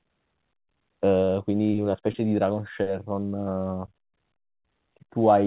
Eh, quindi una specie di Dragon Sharon, eh, che tu